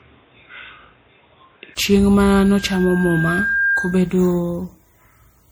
,chieng mano chamo muma kobedo